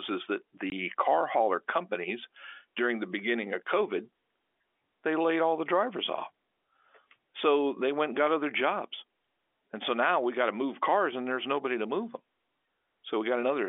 is that the car hauler companies during the beginning of COVID, they laid all the drivers off. So they went got other jobs. And so now we got to move cars and there's nobody to move them. So we got another,